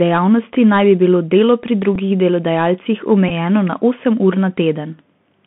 dejavnosti naj bi bilo delo pri drugih delodajalcih omejeno na osem ur na teden.